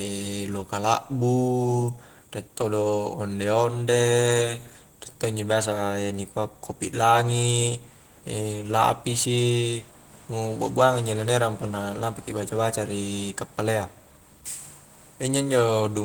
loka lakbu riek todo' onde-onde riek to' injo biasa nikua kopi' langi' lapisi nu buak-buangang injo nu na erang punna lampa ki baca-baca ri kappalayya injo-njo